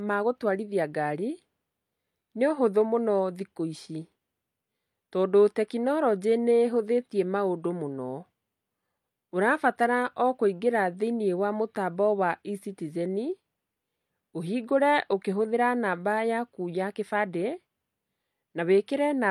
magaũtwarithia ngari, nĩ ũhũthũ mũno thikũ ici, tondũ tekinoronjĩ nĩ ĩhũthĩtie maũndũ mũno, ũrabatara o kũingĩra thĩinĩ wa mũtambo wa E-citizen, ũhingũre ũkĩhũthĩra namba yaku ya gĩbandĩ, na wĩkĩre